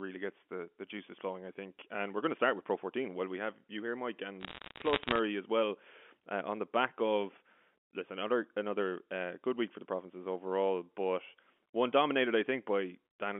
Really gets the, the juices flowing, I think. And we're going to start with Pro 14. Well, we have you here, Mike, and plus Murray as well uh, on the back of listen another another uh, good week for the provinces overall, but one dominated I think by Dan